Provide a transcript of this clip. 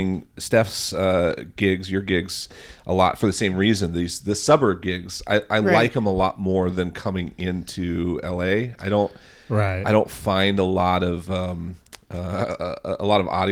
Steph's uh, gigs, your gigs, a lot for the same reason. These the suburb gigs, I, I right. like them a lot more than coming into LA. I don't. Right. I don't find a lot of um, uh, a, a, lot of